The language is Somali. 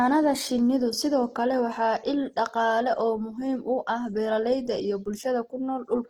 Xannaanada shinnidu sidoo kale waa il dhaqaale oo muhiim u ah beeralayda iyo bulshada ku nool dhulka